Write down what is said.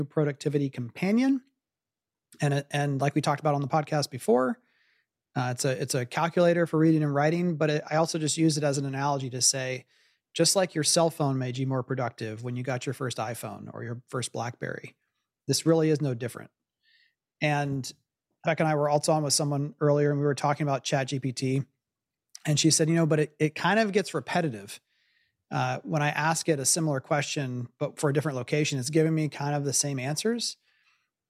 Productivity Companion," and and like we talked about on the podcast before, uh, it's a it's a calculator for reading and writing, but it, I also just use it as an analogy to say, just like your cell phone made you more productive when you got your first iPhone or your first BlackBerry, this really is no different. And Beck and I were also on with someone earlier, and we were talking about ChatGPT, and she said, you know, but it it kind of gets repetitive. Uh, when I ask it a similar question, but for a different location, it's giving me kind of the same answers.